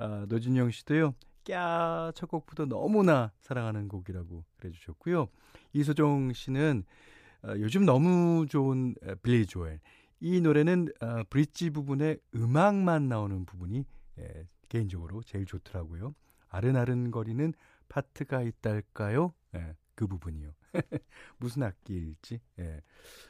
아, 노준영 씨도요. 꺄첫 곡부터 너무나 사랑하는 곡이라고 그래주셨고요. 이소정 씨는 어, 요즘 너무 좋은 에, 빌리 조엘. 이 노래는 어, 브릿지 부분에 음악만 나오는 부분이 에, 예, 개인적으로 제일 좋더라고요. 아른아른거리는 파트가 있달까요? 예, 그 부분이요. 무슨 악기일지. 예.